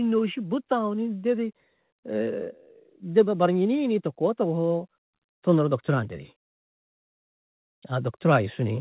nôuši bui taũ ni didi de babarnjini ni to koo toguhoo to nuro doctoraa-ã ndedi. A doctoraa-ã yusu ni